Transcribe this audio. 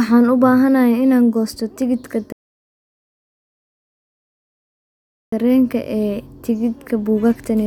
Waxaan u baahanahay inaan goosto tigidhka tareenka ee tigidhka buugaagta